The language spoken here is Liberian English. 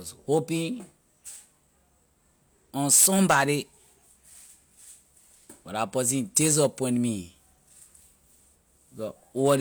hoping on somebody but la person disappoint me because over ley